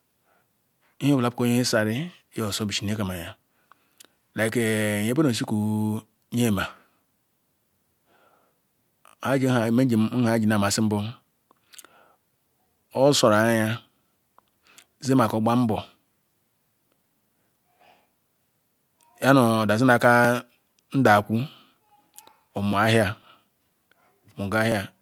nye obula buko nye sanme nyoi sobeh sini nyekam anys ellie nyebene seku nyeam aji nyam aji si mbom osara anya zimako gba mbor nhenu dazi nah kah ndah ku omu ahia